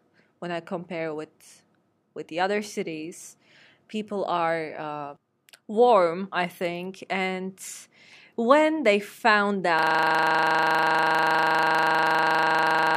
when I compare with with the other cities. People are uh, warm, I think, and when they found out